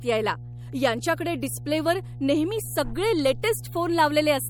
यायला. यांच्याकडे डिस्प्लेवर नेहमी सगळे लेटेस्ट फोन लावलेले